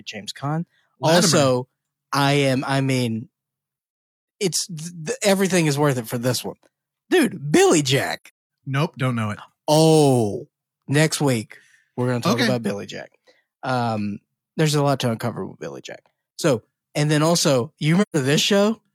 James Caan. Also, I am, I mean, it's th- everything is worth it for this one. Dude, Billy Jack. Nope, don't know it. Oh, next week we're going to talk okay. about Billy Jack. Um, there's a lot to uncover with Billy Jack. So, and then also, you remember this show?